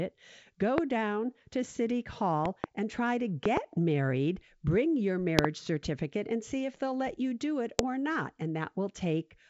it, go down to City Hall and try to get married. Bring your marriage certificate and see if they'll let you do it or not. And that will take